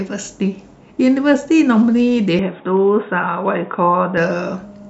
university university normally they have those uh what you call the